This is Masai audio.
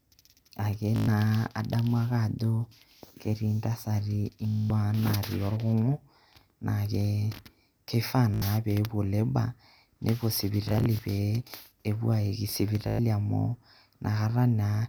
kadamu ake ajo ketii ntasati intuan natii olkung'u kake kifaa naa nepuo aiki sipitali amu nakata